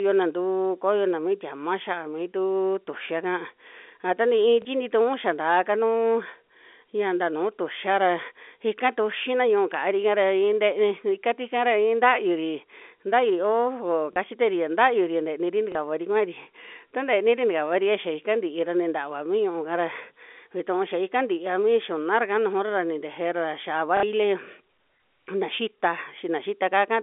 ntu'u koyona mi tiama xia'a mi tuu tuxa'ka, a ta ntii iin ti ntitun xia ntaa kanuu yia nta nu'u tuxa ra, ika tuxina ñúu kaari'ka in nteni ika tika ra iin tayuri, tayu "o'jo" kachitari a ntaxuri a nteniri tukavari kua'ari, ta nteniri tukavari ra xia ika ntii ra ni ntava mi ñúuka ra vituu xa ika ntii ya mi, xunara'ka nujura ra nintejera ra xia baile na xita chi na xita'ka kaa